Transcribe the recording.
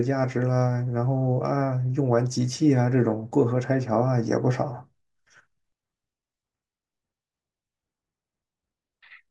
价值啦，然后啊用完即弃啊这种过河拆桥啊也不少。